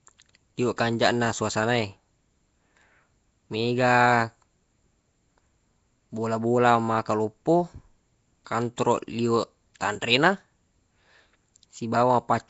liweq kanjaq na suasana e mega bola-bola maka loppo kantoro liweq tanre na sibawa paccing